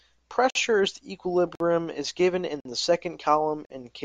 Pressure of the equilibrium is given in the second column in